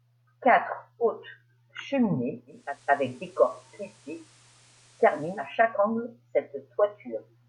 Quatre hautes cheminées avec décor sculpté, terminent à chaque angle cette toiture.